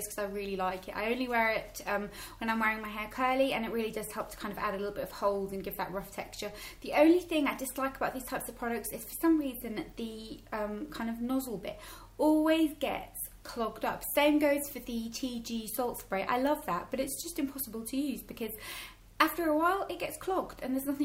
because I really like it. I only wear it um, when I'm wearing my hair curly and it really does help to kind of add a little bit of hold and give that rough texture. The only thing I dislike about these types of products is for some reason the um, kind of nozzle bit always gets clogged up. Same goes for the TG salt spray. I love that, but it's just impossible to use because after a while it gets clogged and there's nothing